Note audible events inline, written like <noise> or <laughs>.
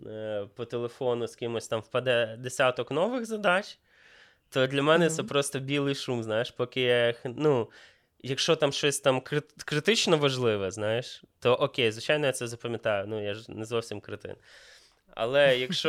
е, по телефону з кимось там впаде десяток нових задач то для мене mm-hmm. це просто білий шум, знаєш, поки я. ну, Якщо там щось там критично важливе, знаєш, то окей, звичайно, я це запам'ятаю. Ну, я ж не зовсім критин. Але <laughs> якщо